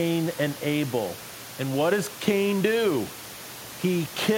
Cain and Abel. And what does Cain do? he